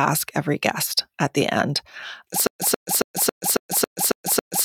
ask every guest at the end. So